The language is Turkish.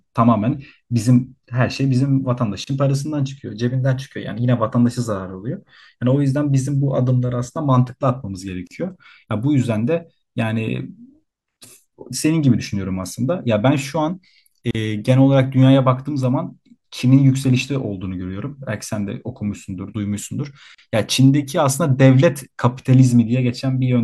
tamamen Bizim her şey bizim vatandaşın parasından çıkıyor, cebinden çıkıyor. Yani yine vatandaşı zarar oluyor. Yani o yüzden bizim bu adımları aslında mantıklı atmamız gerekiyor. Ya bu yüzden de yani senin gibi düşünüyorum aslında. Ya ben şu an e, genel olarak dünyaya baktığım zaman Çin'in yükselişte olduğunu görüyorum. Belki sen de okumuşsundur, duymuşsundur. Ya Çin'deki aslında devlet kapitalizmi diye geçen bir